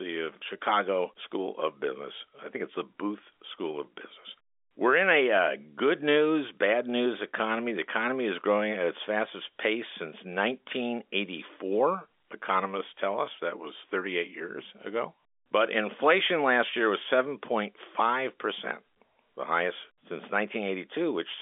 of Chicago School of Business. I think it's the Booth School of Business. We're in a uh, good news, bad news economy. The economy is growing at its fastest pace since 1984. Economists tell us that was 38 years ago. But inflation last year was 7.5%, the highest since 1982, which